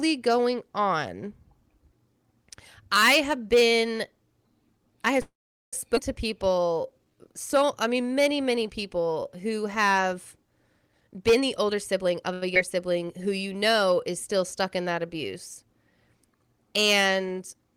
going on, I have been I have spoken to people so I mean many many people who have been the older sibling of a younger sibling who you know is still stuck in that abuse. And